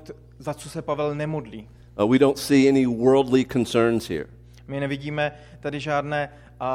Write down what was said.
za co se Pavel nemodlí. Uh, we don't see any worldly concerns here. My nevidíme tady žádné uh,